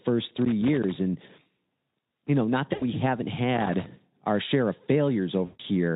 first three years. And, you know, not that we haven't had our share of failures over here